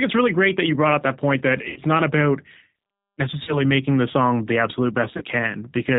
it's really great that you brought up that point that it's not about necessarily making the song the absolute best can because